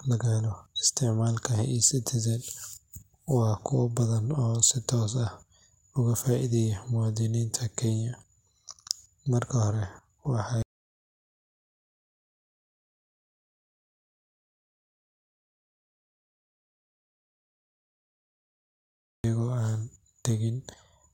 laga helo isticmaalka eCitizen waa kuwo badan oo si toos ah uga faa’iideeya muwaadiniinta Kenya. Marka hore, waxay iyagoo aan tegin